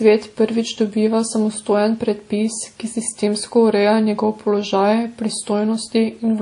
svet prvič dobiva samostojen predpis, ki sistemsko ureja njegov položaj, pristojnosti in